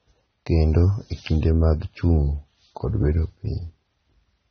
Kendo e kinde mag chung’ kod bedo piny.